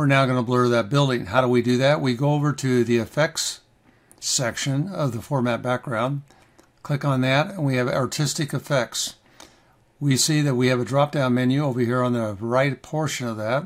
now going to blur that building. How do we do that? We go over to the effects section of the format background, click on that, and we have artistic effects. We see that we have a drop-down menu over here on the right portion of that.